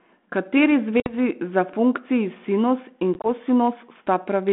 Kateri zvezi za funkciji sinus in kosinus sta